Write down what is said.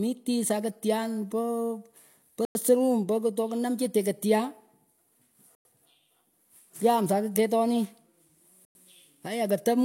miti sakityan pah pah srum pah po tokikan cheteh kityan kyam sakit ketonih hayah katahmwah